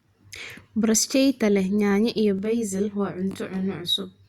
Bruschetta leh yaanyo iyo basil waa cunto-cunno cusub.